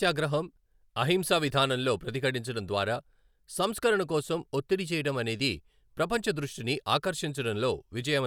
సత్యాగ్రహం , అహింసా విధానంలో ప్రతిఘటించడం ద్వారా సంస్కరణ కోసం ఒత్తిడి చేయడం అనేది ప్రపంచ దృష్టిని ఆకర్షించడంలో